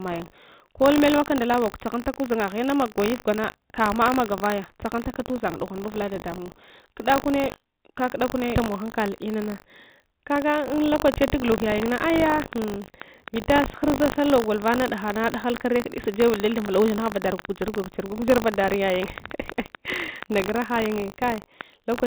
ayung ko lumelumaka ndaka bog dzag huntaka udzangagh agha luma gwayef gwana kaguma amaga vaya dsaghunlaka uszang dughwanbu uvula ɗaɗamung kudakune kakuda kunne tamogh ungh unkal inana kaga un lokachiya tuguluk yayunna ai’ya humn vlta ghurza salloh gol vano daghana daghal karyak uddi sajebul dabthumbul ushingha badarul gugudzur gwagudzur gwagud zur badar yayung nda guragha yunye kai lolachiya